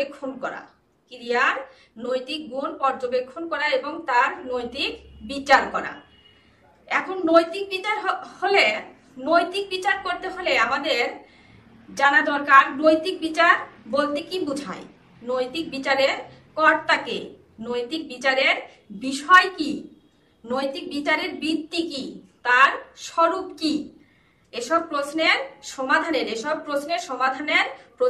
করা ক্রিয়ার নৈতিক গুণ পর্যবেক্ষণ করা এবং তার নৈতিক বিচার করা এখন নৈতিক বিচার হলে নৈতিক বিচার করতে হলে আমাদের জানা দরকার নৈতিক বিচার বলতে কি বোঝায় নৈতিক বিচারের কর্তাকে নৈতিক বিচারের বিষয় কি নৈতিক বিচারের বৃত্তি কি তার স্বরূপ কি এসব প্রশ্নের সমাধানের এসব প্রশ্নের সমাধানের